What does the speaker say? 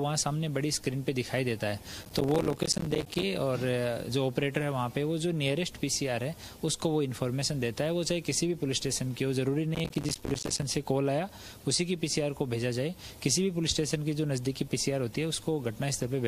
वहाँ सामने बड़ी स्क्रीन पे दिखाई देता है तो वो लोकेशन देख के और जो ऑपरेटर है वहाँ पे वो जो नियरेस्ट पीसीआर है उसको वो इन्फॉर्मेशन देता है वो चाहे किसी भी पुलिस स्टेशन की हो ज़रूरी नहीं है कि जिस पुलिस स्टेशन से कॉल आया उसी की पी को भेजा जाए किसी भी पुलिस स्टेशन की जो नज़दीकी पी होती है उसको घटना स्थल पर